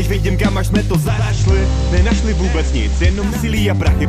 Když vidím, kam až jsme to zašli Nenašli vůbec nic, jenom násilí a prachy